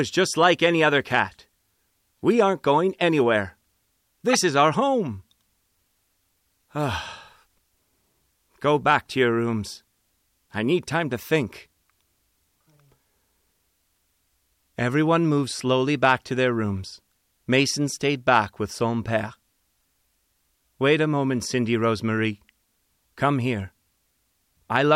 is just like any other cat. We aren't going anywhere. This is our home. Ah. Go back to your rooms. I need time to think. Everyone moved slowly back to their rooms. Mason stayed back with son père. Wait a moment, Cindy Rosemarie. Come here. I love